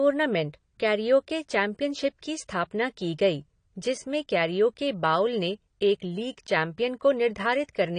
tournament, karaoke championship की स्थापना की गई, जिसमें कैरिओके बाउल ने एक लीग चैंपियन को निर्धारित करने